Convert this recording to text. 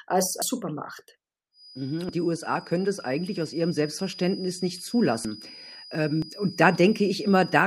als, als Supermacht. Mhm, und die USA können das eigentlich aus ihrem Selbstverständnis nicht zulassen. Ähm, und da denke ich immer, da